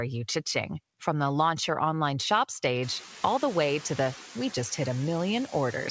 you cha-ching. From the launch your online shop stage, all the way to the we just hit a million orders